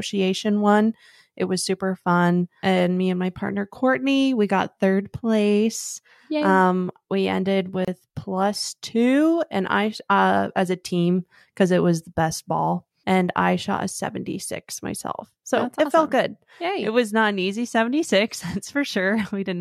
Association one. It was super fun. And me and my partner Courtney, we got third place. Yay. Um, we ended with plus two, and I, uh, as a team, because it was the best ball and I shot a 76 myself. So That's it awesome. felt good. Yay. It was not an easy 76, that's for sure. We did